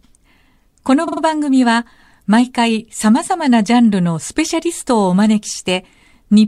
この番組は毎回様々なジャンルのスペシャリストをお招きして日